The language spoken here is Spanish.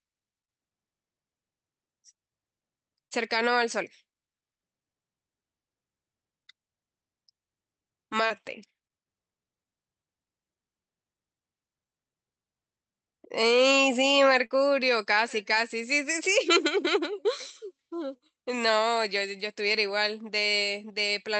Cercano al Sol. Marte. ¡Ey, sí, Mercurio! Casi, casi. Sí, sí, sí. No, yo, yo estuviera igual. De, de